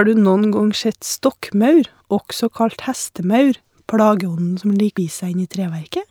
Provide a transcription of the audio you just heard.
du noen gang sett stokkmaur, også kalt hestemaur, plageånden som liker spise seg inn i treverket?